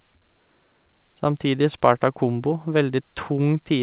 Samtidig, Sparta Combo, veldig tung